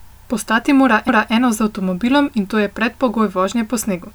Postati mora eno z avtomobilom in to je predpogoj vožnje po snegu.